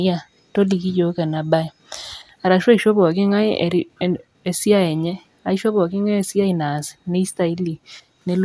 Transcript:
toliki iyiok ena baye. Arshu aisho poki ng`ae esiai enye aisho poki ng`ae esiai naas neistahili